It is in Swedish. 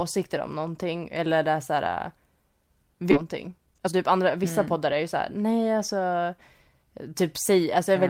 åsikter om någonting eller där så här, äh, vet någonting. Alltså typ andra, vissa mm. poddar är ju så här, nej alltså typ säger, alltså jag är